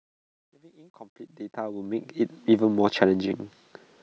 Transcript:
having incomplete data will make IT even more challenging